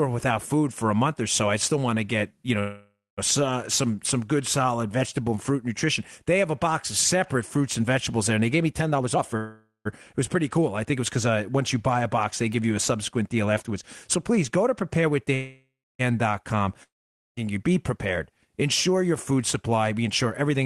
were without food for a month or so, I'd still want to get you know so, some some good solid vegetable and fruit nutrition. They have a box of separate fruits and vegetables there, and they gave me ten dollars off for it was pretty cool. I think it was because uh, once you buy a box, they give you a subsequent deal afterwards. So please go to preparewithdan.com. begging you, be prepared. Ensure your food supply. We ensure everything